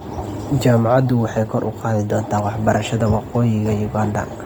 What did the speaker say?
Jaamacaddu waxay kor u qaadi doontaa waxbarashada Waqooyiga Uganda.